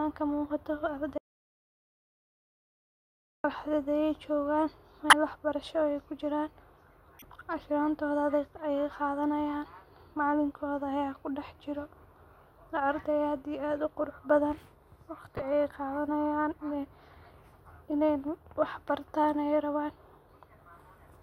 kamuqato, waa ardey farxadheed ayey jogan, meel wax barasho ayey ku jiran, cashirantodha ayey qadhani hayan, macalinkodha aya kudax jiro, waa ardhey aad iyo aad u qurux badan, waqti ayey qadhanayan, in ee wax bartan ayey rawan.